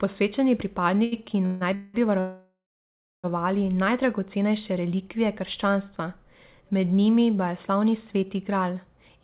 Posvečeni pripadniki naj bi varovali najdragocenejše relikvije krščanstva, med njimi bajeslovni sveti gral,